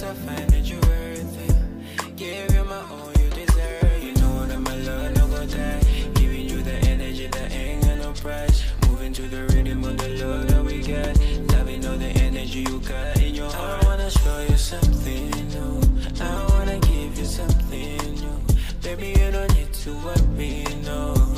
any more the love that we got loving all the energy you got in your heart I wanna show you something new I wanna give you something new Baby, you don't need to worry, no